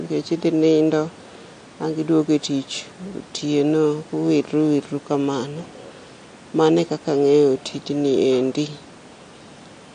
idhii nindo angi duogo etich otieno uwilru uwilru kamano. Mano ekaka ang'eyo tijni endi.